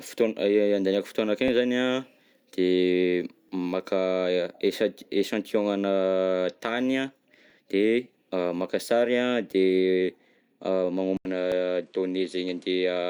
andaniako fotoagna akegny zany an, de maka echanti- echantillon na tany an, de maka sary an, de magnomana données zegny andeha